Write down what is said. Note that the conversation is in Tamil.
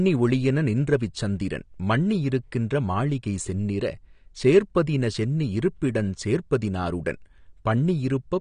ஒளியென நின்றவிச் சந்திரன் மன்னி யிருக்கின்ற மாளிகை செந்நிறஞ் சேர்பதின சென்னி யிருப்பிடஞ் சேர்பதி னாறுடன் பன்னி யிருப்பப்